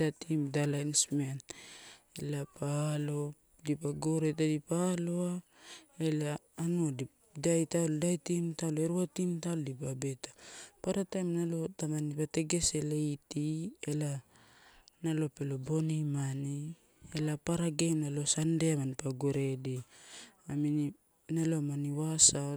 ida team ida linesmen ela pa alo dipa gore tadipa aloa ela anua dip, idai taulo idai team, erua team taulo dipa abe taulo. Papara taim nalo tamnipa tegese leiti ela nalo pelo bonimani ela papara game nalo sandei a nalo manpa goredia amini nalo amaini wasout